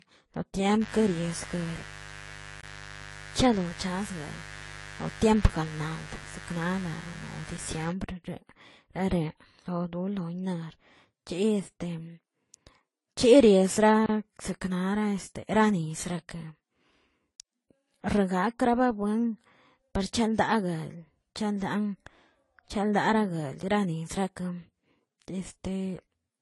do tiemp korielgal, chalo chasga oh tiempo gana seknala o diciembr re are gonoloinna che cherieꞌ esra seknara este ranis rakə, regakraga buen parcha dagal chaldan chaldara galə ganizrakan,